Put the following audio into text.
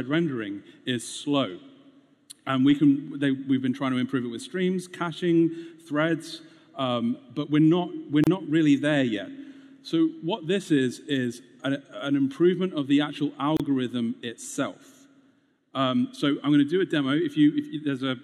rendering is slow. And we can, they, we've been trying to improve it with streams, caching, threads, um, but we're not, we're not really there yet. So what this is is an, an improvement of the actual algorithm itself. Um, so I'm going to do a demo. If you, if you, there's a